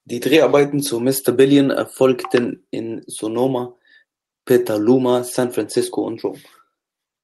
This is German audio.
Die Dreharbeiten zu "Mister Billion" erfolgten in Sonoma, Petaluma, San Francisco und Rom.